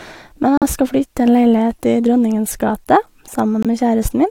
Men jeg skal flytte til en leilighet i Dronningens gate sammen med kjæresten min.